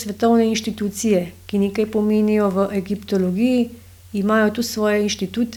svetovne inštitucije, ki nekaj pomenijo v egiptologiji, imajo tu svoje inštitute